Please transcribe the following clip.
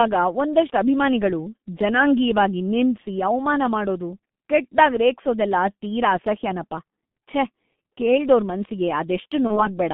ಒಂದಷ್ಟ್‌ ಅಭಿಮಾನಿಗಳು ಜನಾಂಗೀಯ್ವಾಗಿ‌ ನಿಂದ್ಸಿ ಅವ್ಮಾನ ಮಾಡೋದು, ಕೆಟ್ದಾಗ್‌ ರೇಗ್ಸೋದೆಲ್ಲ ತೀರಾ ಅಸಹ್ಯನಪ, ಛೇ! ಕೇಳ್ದೋರ್‌ ಮನ್ಸಿಗೆ ಅದೆಷ್ಟ್‌ ನೋವಾಗ್ಬೇಡ!